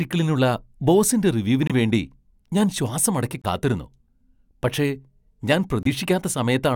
ആർട്ടിക്കിളിനുള്ള ബോസിന്റെ റിവ്യൂവിന് വേണ്ടി ഞാൻ ശ്വാസമടക്കി കാത്തിരുന്നു, പക്ഷേ ഞാൻ പ്രതീക്ഷിക്കാത്ത സമയത്താണ്